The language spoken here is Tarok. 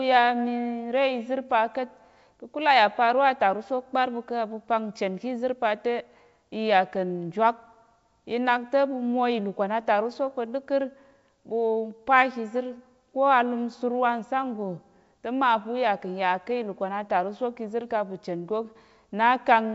ɓuya mi re izir paka̱t kukul ayapa rwa atakrusok kparɓu kaɓu pan chen kizir pate iyaka̱n jwak inak te ɓumo ilukwan atakrusok pa̱ ɗəkər ɓupa kizir ko alumsur wangsang ngo te mapu ya ka̱nya ki lukwan atakrusok kizir kaɓu chen ko nakang